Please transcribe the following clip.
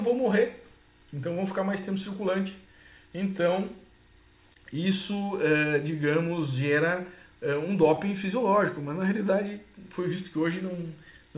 vão morrer. Então vão ficar mais tempo circulante. Então, isso, é, digamos, gera é, um doping fisiológico, mas na realidade foi visto que hoje não,